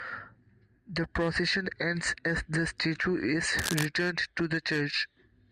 The procession ends as the statue is returned to the church.